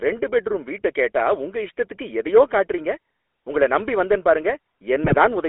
ரெண்டு bed room வீட்ட கேட்டா உங்க இஷ்டத்துக்கு எதையோ காட்டுறிங்க. உங்களை நம்பி வந்தேன் பாருங்க என்னதான்